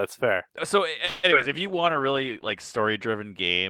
That's fair. So, anyways, if you want a really like story-driven game